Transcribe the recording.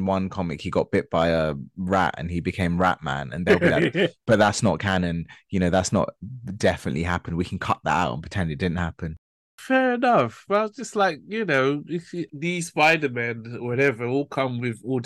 one comic he got bit by a rat and he became Rat Man, and they'll be like, but that's not canon. You know, that's not definitely happened. We can cut that out and pretend it didn't happen fair enough. Well, just like, you know, these Spider Men, whatever, all come with all